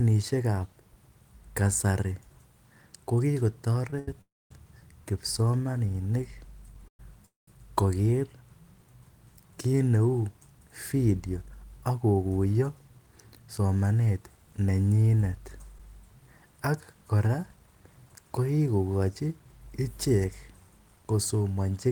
Screenisheek ab kasari ko kikotaret kipsomaninik koger kit neu video ako kuyaa somanet nenyinet ak kora ko kigochinicheek kisomanjii